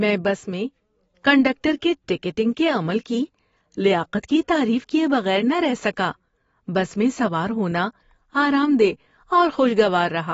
‏میں بس میں کنڈکٹر کے ٹکٹنگ کے عمل کی لیاقت کی تعریف کیے بغیر نہ رہ سکا۔ بس میں سوار ہونا آرام دہ اور خوشگوار رہا۔